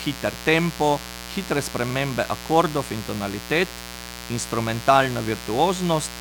hiter tempo, hitre spremembe akordov in tonalitet, instrumentalna virtuoznost